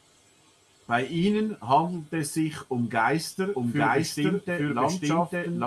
Bei ihnen handelt es sich um Geister für bestimmte Landschaften,